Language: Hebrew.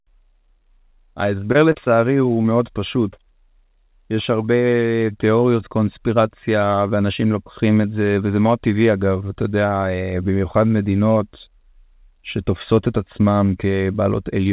ההסבר לצערי הוא מאוד פשוט. יש הרבה תיאוריות קונספירציה, ואנשים לוקחים את זה, וזה מאוד טבעי אגב, אתה יודע, במיוחד מדינות שתופסות את עצמם כבעלות